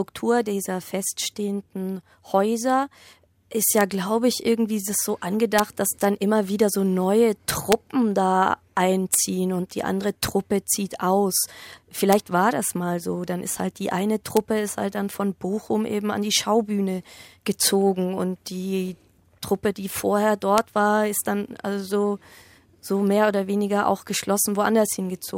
Struktur dieser feststehenden Häuser ist ja, glaube ich, irgendwie das so angedacht, dass dann immer wieder so neue Truppen da einziehen und die andere Truppe zieht aus. Vielleicht war das mal so. Dann ist halt die eine Truppe ist halt dann von Bochum eben an die Schaubühne gezogen und die Truppe, die vorher dort war, ist dann also so, so mehr oder weniger auch geschlossen woanders hingezogen.